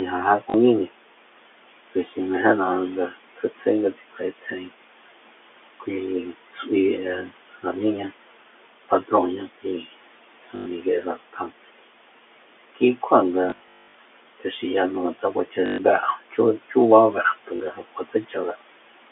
ja jakuanguijni kui xi mejena'an nga tsjaetsjae nga tsikja'etsjen kui s'ui'e namiña patronña kui san miye arkangel kikjua tjexiyajnu ngat'a kuacha bé'an chu- chuba bé'an tanga ja kuatsecha be'an